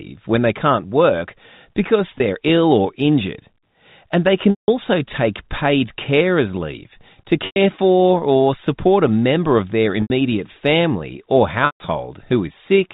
leave when they can't work because they're ill or injured. And they can also take paid carers leave to care for or support a member of their immediate family or household who is sick,